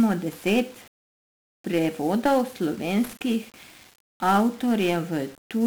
deset prevodov slovenskih avtorjev v